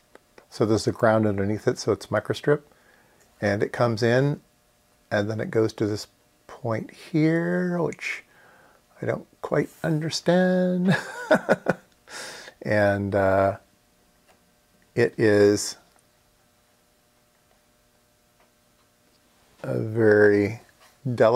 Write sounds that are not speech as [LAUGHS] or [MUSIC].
So there's a ground underneath it, so it's microstrip. And it comes in and then it goes to this point here, which I don't quite understand. [LAUGHS] and uh, it is a very